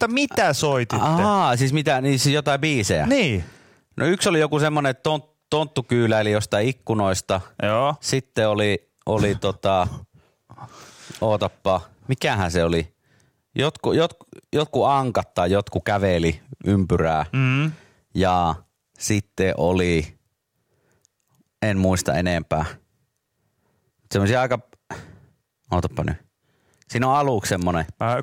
mutta mitä soititte? Ahaa, siis mitä, niin siis jotain biisejä. Niin. No yksi oli joku semmoinen tont, tonttukyylä, eli jostain ikkunoista. Joo. Sitten oli, oli tota, ootappa, mikähän se oli? Jotku, jotku, jotku ankat tai jotku käveli ympyrää. Mm. Ja sitten oli, en muista enempää. Semmoisia aika, ootappa nyt. Siinä on aluksi semmoinen. Mä